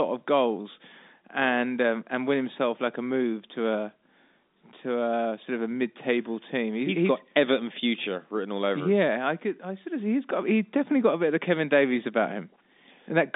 of goals and um, and win himself like a move to a to a sort of a mid-table team. He's, he's got Everton future written all over. Yeah, him. I could. I sort of. He's got. He definitely got a bit of the Kevin Davies about him, and that